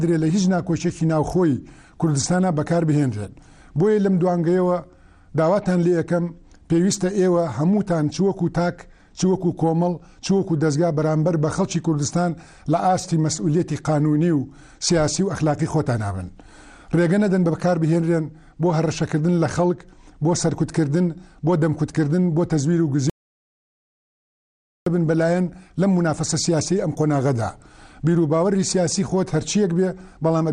نەدرێت لە هیچ ناکۆشێکی ناوخۆی کوردستانە بەکار بهێنرێن بۆیە لەم دوانگەیەوە داواتان لێ یەکەم پێویستە ئێوە هەمووتان چوەکو تاک چوەکو کۆمەڵ چوەکو دەستگا بەرامبەر بە خەڵکی کوردستان لە ئاستی مەسئولەتی قانونی و سیاسی و ئەخلاقی خۆتان نابن. ڕێگە نەدەن بە بەکار بهێنرێن بۆ هەرەشەکردن لە خەڵک بۆ سەرکوتکردن بۆ دەمکوتکردن بۆ تەزویر و گزی ببن بەلایەن لەم منافەسە سیاسی ئەم قۆناغەدا. بیر و باوەری سیاسی خۆت هەرچیەک بێ بەڵام